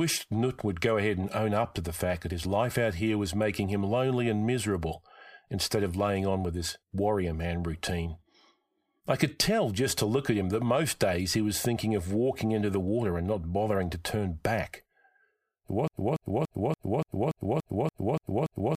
wished Gnut would go ahead and own up to the fact that his life out here was making him lonely and miserable, instead of laying on with his warrior man routine. I could tell just to look at him that most days he was thinking of walking into the water and not bothering to turn back. It wasn't